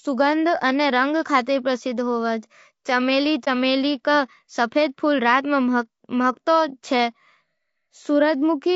सुगंध अने रंग खातिर प्रसिद्ध होवे। चमेली चमेली के सफेद फूल रात मं महकते छे। सूरजमुखी